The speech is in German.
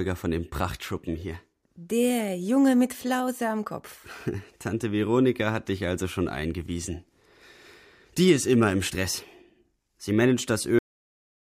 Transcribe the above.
von dem Prachtschuppen hier. Der Junge mit Flause am Kopf. Tante Veronika hat dich also schon eingewiesen. Die ist immer im Stress. Sie managt das